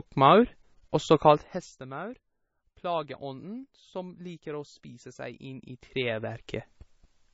stokkmaur, også kalt hestemaur, plageånden som liker å spise seg inn i treverket?